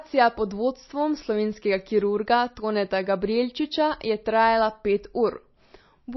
pod vodstvom slovenskega kirurga Toneta Gabrijelčiča je trajala pet ur,